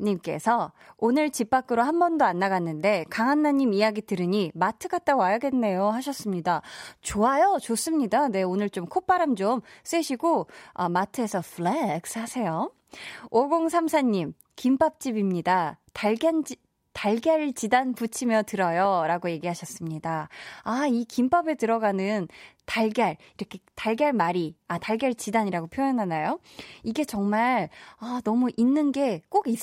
오늘 집 밖으로 한 번도 안 나갔는데 강한나님 이야기 들으니 마트 갔다 와야겠네요 하셨습니다. 좋아요, 좋습니다. 네, 오늘 좀 콧바람 좀 쐬시고 아, 마트에서 플렉스 하세요. 5034님, 김밥집입니다. 달걀, 집 달걀 지단 부치며 들어요. 라고 얘기하셨습니다. 아, 이 김밥에 들어가는 달걀, 이렇게 달걀 말이, 아, 달걀 지단이라고 표현하나요? 이게 정말, 아, 너무 있는 게 꼭